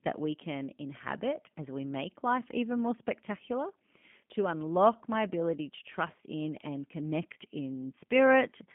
that we can inhabit as we make life even more spectacular, to unlock my ability to trust in and connect in spirit